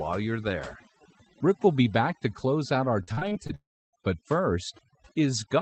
while you're there. Rick will be back to close out our time today, but first, is